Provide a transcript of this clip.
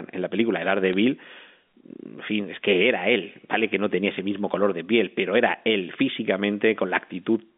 en la película de Daredevil, en fin, es que era él, ¿vale? Que no tenía ese mismo color de piel, pero era él físicamente, con la actitud